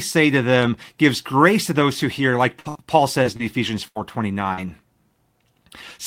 say to them gives grace to those who hear, like P- Paul says in Ephesians 4 29.